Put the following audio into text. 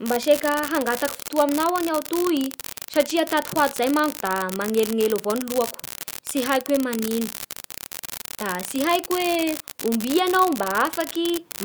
Mba saika hangataky fotoana aminao any aho toy satria tato ho ato zay manko da manelinely zay gny lohako tsy haiko hoe manino Da haiko hoe ombia anao mba afaky